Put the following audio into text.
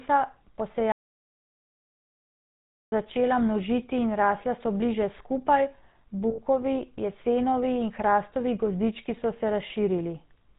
posejana začela množiti in rasla so bliže skupaj, bukovi, jesenovi in hrastovi gozdički so se razširili.